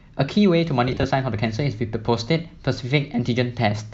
a key way to monitor signs of the cancer is with the prostate specific antigen test